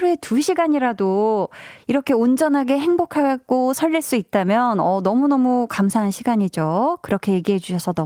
두 시간이라도 이렇게 온전하게 행복하고 설렐 수 있다면, 어, 너무너무 감사한 시간이죠. 그렇게 얘기해 주셔서 너무